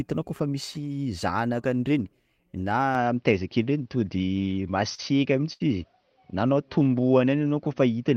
hitanao koa fa misy zanakany reny na mitaiza kely reny tonga de masiaka mintsy izy, na anao tombohany any anao kôfa hitany, izy